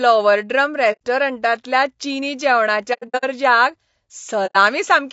flower drum रेस्टॉरंटांतल्या चिनी जेवणाच्या दर्जाक सलामी सामकी